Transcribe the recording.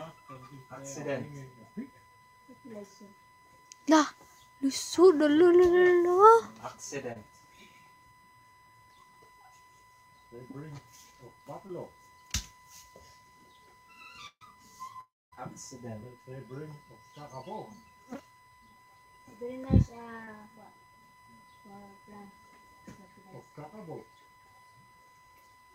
accident. La, lo lo lo lo. Accident. accidental tapering of Kakabong. Very nice, uh, what? Uh, plan. Of Kakabong.